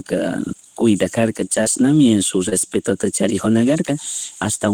kuidajarka chashnami shuk respetota charijarka